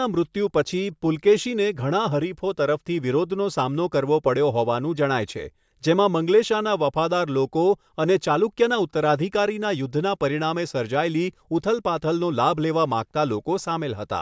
મૃત્યુ પછી, પુલકેશીને ઘણા હરીફો તરફથી વિરોધનો સામનો કરવો પડ્યો હોવાનું જણાય છે, જેમાં મંગલેશાના વફાદાર લોકો અને ચાલુક્યના ઉત્તરાધિકારીના યુદ્ધના પરિણામે સર્જાયેલી ઉથલપાથલનો લાભ લેવા માંગતા લોકો સામેલ હતા.